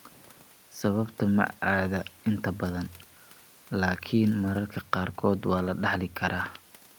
Sababta ma cadda inta badan, laakiin mararka qaarkood waa la dhaxli karaa.